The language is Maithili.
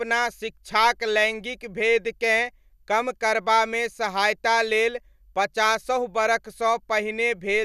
शिक्षाक लैङ्गिक भेदकेँ कम करबामे सहायता लेल पचासहु बरखसँ पहिने भेल